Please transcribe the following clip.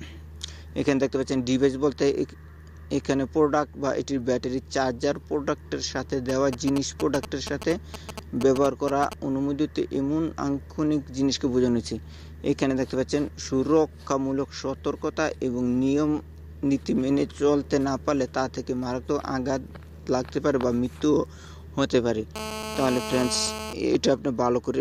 এখানে দেখতে পাচ্ছেন ডিভাইস বলতে এখানে প্রোডাক্ট বা এটির ব্যাটারি চার্জার প্রোডাক্টের সাথে দেওয়া জিনিস প্রোডাক্টের সাথে ব্যবহার করা অনুমোদিত এমন আঙ্ক্ষণিক জিনিসকে বোঝানো হয়েছে এখানে দেখতে পাচ্ছেন সুরক্ষামূলক সতর্কতা এবং নিয়ম নীতি মেনে চলতে না পারলে তা থেকে মারাত্মক আঘাত লাগতে পারে বা মৃত্যুও হতে পারে তাহলে ফ্রেন্ডস এটা আপনি ভালো করে